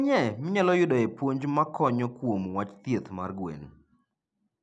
kanye minyalo yudoe puonj makonyo kuom wach thieth mar gwen?